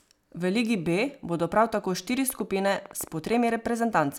V ligi B bodo prav tako štiri skupine s po tremi reprezentancami.